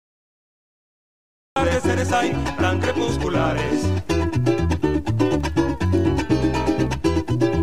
atardeceres hay tan crepusculares.